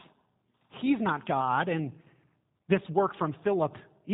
he's not God and this work from Philip